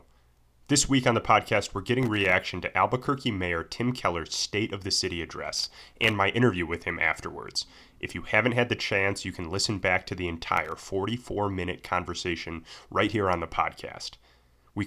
This week on the podcast, we're getting reaction to Albuquerque Mayor Tim Keller's State of the City address and my interview with him afterwards. If you haven't had the chance, you can listen back to the entire 44 minute conversation right here on the podcast. We